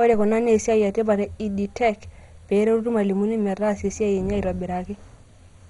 Ore kuna naa esiai etipat e Ed tech, peeretu irmalimuni metaasa esiai enye aaitobiraki.